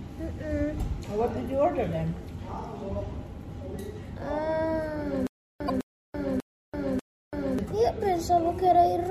Mm-mm. What did you order then? Ah, iya, Vincent. Io pensavo che era il